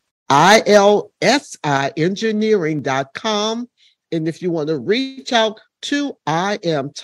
I L S I engineering.com. And if you want to reach out to Iam